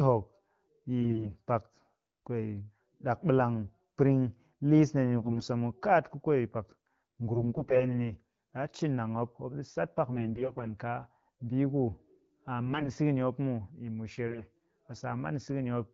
hokk yi pak kwee ɗak ɓilang piring liis ndeni ku mu sa kaat ku kwee pak ngurum ku pee ni ni. Ɗaa cin nang mop. Mop ɗi sat pak membii mop an kaa mbii ku a man siki ni mop muw yi mushere. A sa a man siki ni mop